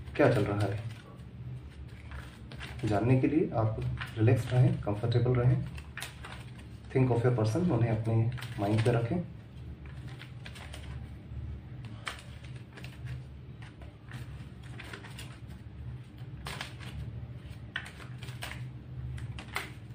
क्या चल रहा है जानने के लिए आप रिलैक्स रहें कंफर्टेबल रहें थिंक ऑफ योर पर्सन उन्हें अपने माइंड पर रखें